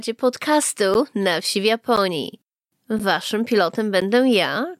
podcastu Na wsi w Japonii. Waszym pilotem będę ja,